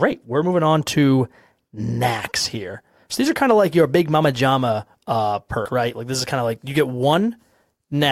great. We're moving on to knacks here. So these are kind of like your Big Mama Jama uh, perk, right? Like this is kind of like you get one